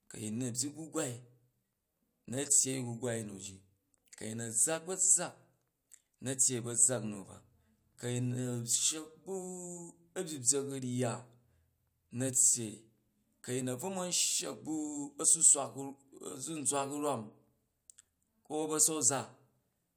ku a̱yin a̱byyi gagwai, na tyyei gugwai nuji, ku a̱yun a zzak ba zzak, na tyyei ba̱zzak nu ba ku a̱yin a̱ sshek bu̱ a̱byebyek ryya na tyyei, ku a̱yin a̱ bvo man sshek bu̱ a̱suswak u a̱zunzwak rwam ko ba̱soza